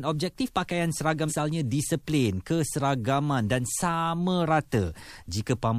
objektif pakaian seragam misalnya disiplin keseragaman dan sama rata jika